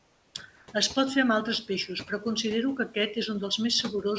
Es pot fer amb altres peixos, però considero que aquest és un dels més saborosos